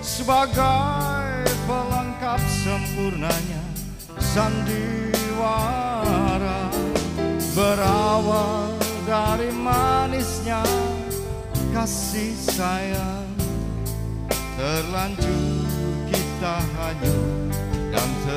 sebagai pelengkap sempurnanya sandiwara berawal dari manisnya kasih sayang terlanjur kita hanyut dan